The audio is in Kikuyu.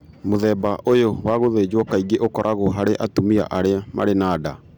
Mũthemba ũyũ wa gũthĩnjwo kaingĩ ũkoragwo harĩ atumia arĩa marĩ na nda.